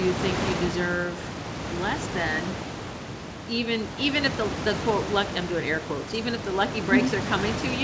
you think you deserve less than even even if the the quote luck I'm doing air quotes even if the lucky mm-hmm. breaks are coming to you